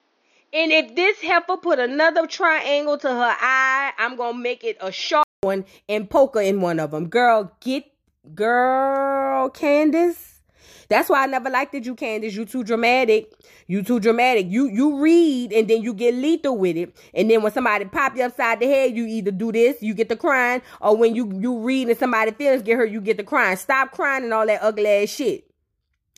And if this heifer put another triangle to her eye, I'm gonna make it a sharp one and poker in one of them. Girl, get Girl, Candace. That's why I never liked it. you, Candace. You too dramatic. You too dramatic. You you read and then you get lethal with it. And then when somebody pop you upside the head, you either do this, you get the crying, or when you you read and somebody feels get hurt, you get the crying. Stop crying and all that ugly ass shit.